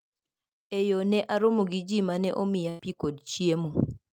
E yo ne aromo gi ji mane omiya pi kod chiemo.